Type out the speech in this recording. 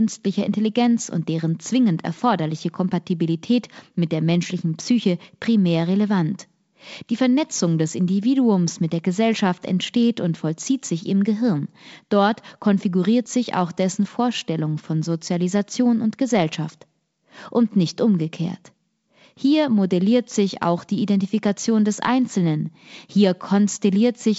künstlicher Intelligenz und deren zwingend erforderliche Kompatibilität mit der menschlichen Psyche primär relevant. Die Vernetzung des Individuums mit der Gesellschaft entsteht und vollzieht sich im Gehirn. Dort konfiguriert sich auch dessen Vorstellung von Sozialisation und Gesellschaft. Und nicht umgekehrt. Hier modelliert sich auch die Identifikation des Einzelnen. Hier konstelliert sich